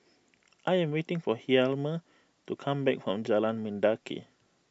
I am waiting for Hjalmer to come back from Jalan Mendaki